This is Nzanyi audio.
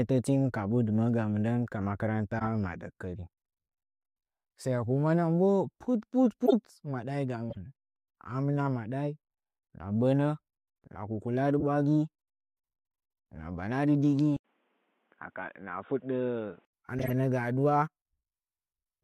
ngetəti ka mbu dimə’əga mɨndən ka makaranta mdəkərin sa’ekunənəngən bo put put put madai gamitin amɨ maɗai hina bənə hɨna kukulachi ɓwagi hɨna banaɗɨ digi hɨns ka hɨna fudɗə hɨnəa gə adu a